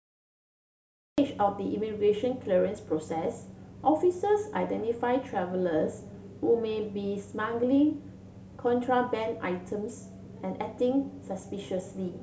stage of the immigration clearance process officers identify travellers who may be smuggling contraband items and acting suspiciously